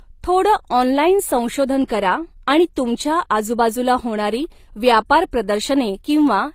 थोडं ऑनलाइन संशोधन करा आणि तुमच्या आजूबाजूला होणारी व्यापार प्रदर्शने किंवा